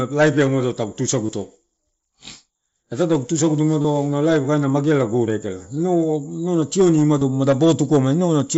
laipia umado tagu tusaguto ita tagu tusaguto aguna laip kaina magealala gore aika inau, inau na tioni mada bo, tukua nationi